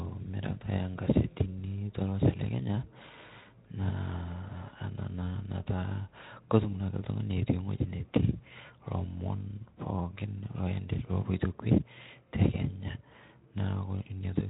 emirata enkasetini telosho le Kenya naa ana naa nataa kotum naake iltungani etii weji netii lomon pookin lopoto kwe tekenya naaku inatoki